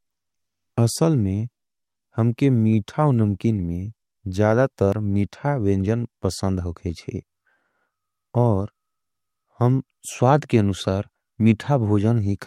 असल में हमके मीठा और नमकिन में ज़्यादा तर मीठा वेंजन पसंद होगे ज़्यादा तर मीठा वेंजन पसंद होगे। ज़्यादा तर मीठा